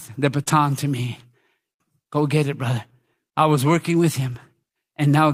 the baton to me. Go get it, brother. I was working with him. And now